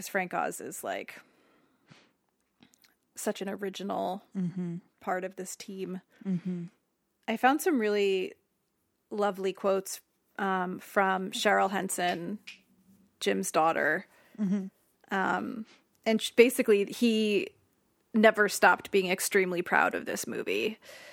Frank Oz is like such an original mm-hmm. part of this team. Mm-hmm. I found some really lovely quotes um, from Cheryl Henson, Jim's daughter Mm-hmm. Um, and basically, he never stopped being extremely proud of this movie.